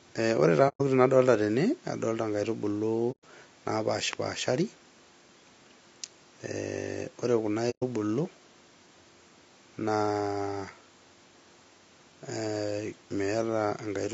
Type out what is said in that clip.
Ee ore taa ntokitin nadolta tene adolta nkaitubulu napashpashari ee ore kuna aitubulu ee meeta